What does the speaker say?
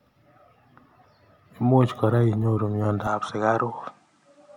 Imuch kora inyoru mnyendo ab sukaruk.